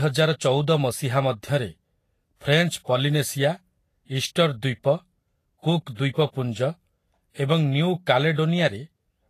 ଦୁଇହଜାର ଚଉଦ ମସିହା ମଧ୍ୟରେ ଫ୍ରେଞ୍ଚ୍ ପଲିନେସିଆ, ଇଷ୍ଟର୍ ଦ୍ୱୀପ, କୁକ୍ ଦ୍ୱୀପପୁଞ୍ଜ ଏବଂ ନ୍ୟୁ କାଲେଡୋନିଆରେ